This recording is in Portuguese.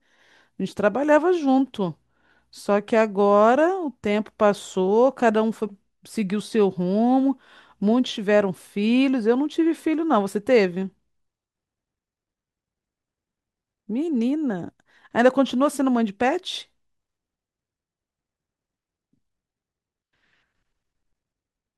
A gente trabalhava junto. Só que agora o tempo passou, cada um foi seguiu o seu rumo, muitos tiveram filhos. Eu não tive filho, não. Você teve? Menina, ainda continua sendo mãe de pet?